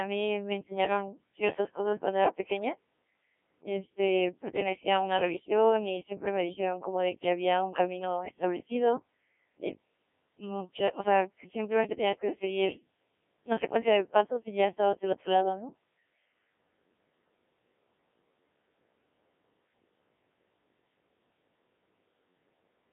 A mí me enseñaron ciertas cosas cuando era pequeña. Este, pertenecía a una religión y siempre me dijeron como de que había un camino establecido, eh, mucha, o sea, que simplemente tenías que seguir una secuencia de pasos y ya estabas del otro lado, ¿no?